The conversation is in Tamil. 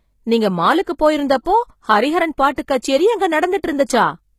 நீங்க மாலுக்கு போயிருந்தப்போ, ஹரிஹரன் பாட்டுக் கச்சேரி அங்கே நடந்துட்டு இருந்துச்சா...